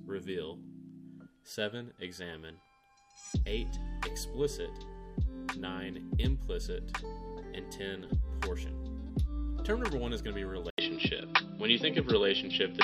reveal. 7, examine. 8, explicit. 9, implicit. And 10, portion. Term number one is going to be relationship. When you think of relationship, the